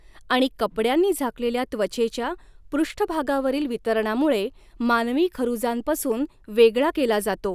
आणि कपड्यांनी झाकलेल्या त्वचेच्या पृष्ठभागावरील वितरणामुळे मानवी खरुजांपासून वेगळा केला जातो.